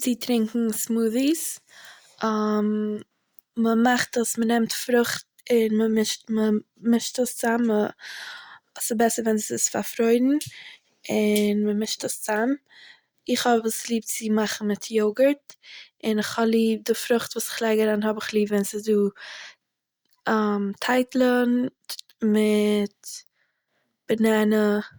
צו טרינקען סמוט'יס, מ'מאכט עס: מ'נעמט פרוכט און מ'מישט- מ'מישט עס צוזאם ס'איז בעסער ווען ס'איז פארפרוירן, און מ'מישט עס צוזאם. איך האב עס ליב צו מאכן מיט יאגורט און איך האב ליב די פרוכט וואס איך לייג אריין האב איך ליב ווען ס'איז דא טייטלען מיט באנאנא